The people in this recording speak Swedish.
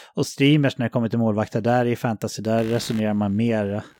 och streamers när det kommer till målvakter där i fantasy, där resonerar man mer